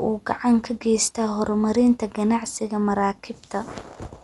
uu gacan ka geystaa horumarinta ganacsiga maraakiibta.